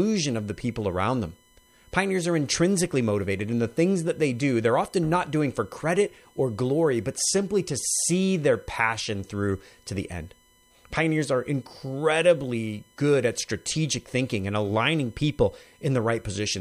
of the people around them. Pioneers are intrinsically motivated in the things that they do. They're often not doing for credit or glory, but simply to see their passion through to the end. Pioneers are incredibly good at strategic thinking and aligning people in the right positions.